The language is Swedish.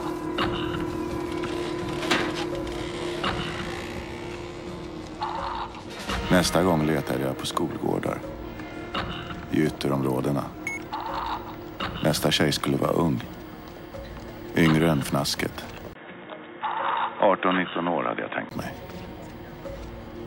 träsket. 18-19 år hade jag tänkt mig.